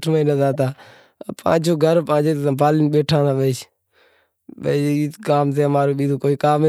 نئیں زاوتا پانجو گھر سنبھالے بیٹھا آں بش۔ ای کام سے امارو بیزو کو کام